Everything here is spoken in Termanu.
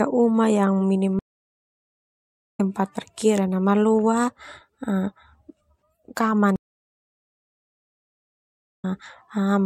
Uma minimalis tempat parkiran maloa kama